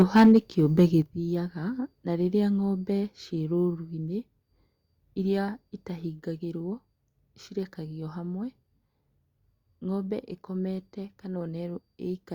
Ngũha nĩ kĩũmbe gĩthiaga, na rĩrĩa ng'ombe ciĩ rũru-inĩ, iria itahingagĩrwo, cirekagio hamwe. Ng'ombe ikomete kana o na